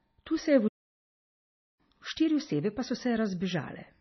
Tu se je štiri osebe pa so se razbežale.